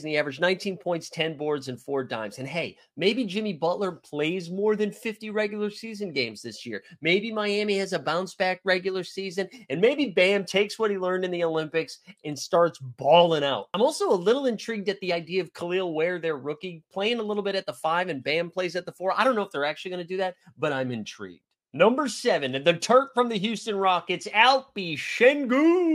he averaged 19 points, 10 boards, and four dimes. And hey, maybe Jimmy Butler plays more than 50 regular season games this year. Maybe Miami has a bounce back regular season, and maybe Bam takes what he learned in the Olympics and starts starts balling out. I'm also a little intrigued at the idea of Kel'el Ware, their rookie, playing a little bit at the five and Bam plays at the four. I don't know if they're actually going to do that, but I'm intrigued. Number seven, the Turk from the Houston Rockets, Alpi Sengun.